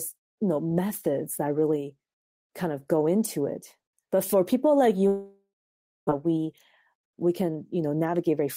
you know methods that really kind of go into it. But for people like you that we we can, you know, navigate very